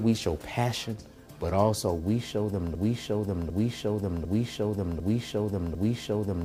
we show passion, but also we show them the